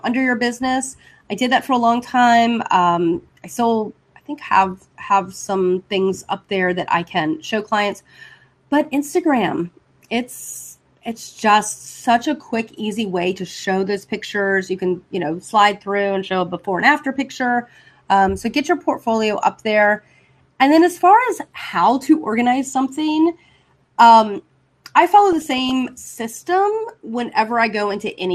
under your business. I did that for a long time. Um, I still, I think, have have some things up there that I can show clients. But Instagram, it's it's just such a quick easy way to show those pictures you can you know slide through and show a before and after picture um, so get your portfolio up there and then as far as how to organize something um, i follow the same system whenever i go into any